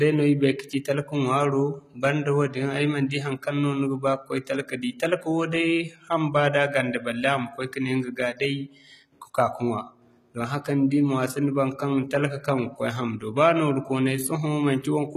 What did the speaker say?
day no ir bay kaci talka ɲwaaro. Banda wadin, ay man bay haŋkaŋ no ni ga ba ka'koy talka di, talka wooday ham ba da a gande balle a ma koy ka ne ɲga ga day ka'ka ka ɲwa. Zama haka ni di mo a sinda baŋkaŋ, talka kaŋ ga koy ham do baa nooru kooney sohõ manci baikulu